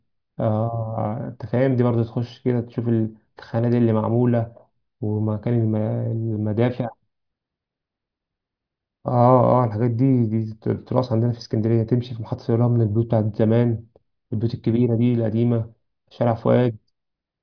آه انت فاهم دي برضه تخش كده تشوف الخنادق اللي معموله ومكان الم- المدافع اه اه الحاجات دي دي تراث عندنا في اسكندريه تمشي في محطه الرمل البيوت بتاعت زمان البيوت الكبيره دي القديمه شارع فؤاد